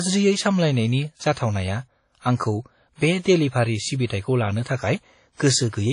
गाज्रियै साम्लायनायनि जाथावनाया आंखौ बे देलिभारी सिबिथाइखौ लानो थाखाय गोसो गैयै